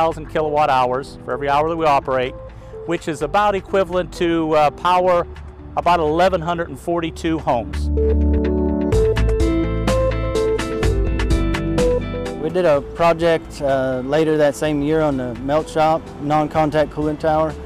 kilowatt hours for every hour that we operate, which is about equivalent to uh, power about 1,142 homes. We did a project uh, later that same year on the melt shop, non-contact cooling tower.